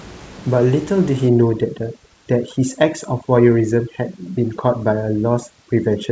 but little did he know that that his acts of voyeurism had been caught by a loss prevention